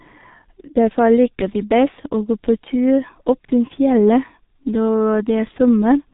Derfor liker vi best å gå på tur opp til fjellet når det er sommer.